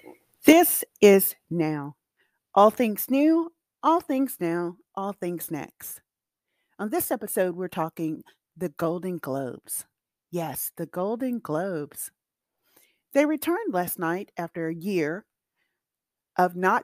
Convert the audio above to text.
This is now. All things new, all things now, all things next. On this episode, we're talking the Golden Globes. Yes, the Golden Globes. They returned last night after a year of not